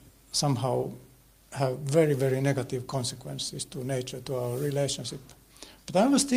somehow have very, very negative consequences to nature, to our relationship. But I was